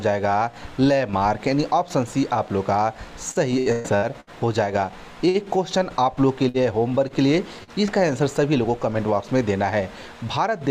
जाएगा ले मार्क यानी ऑप्शन सी आप लोग का सही आंसर हो जाएगा एक क्वेश्चन आप लोग के लिए होमवर्क के लिए इसका आंसर सभी लोगों को कमेंट बॉक्स में देना है भारत